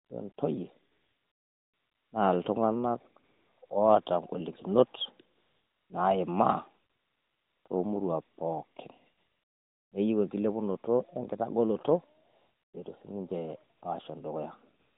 ore ntoyie, naa iltunganak oota golikinot naimaa toomuruan pookin. keyieu inkilepunoto we nkitagoloto.